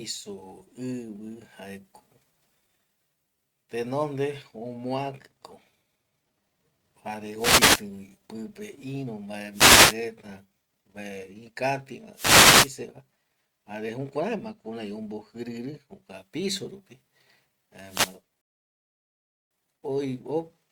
piso ivi jaeko, tenonde omoakiko jare oitivi pipe iru mbae mbae reta, mbae ikativa, ipiseva jare jukurai ombojiriri jokua piso rupi, jaema